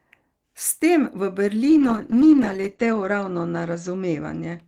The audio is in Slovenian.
S tem v Berlinu ni naletel ravno na razumevanje.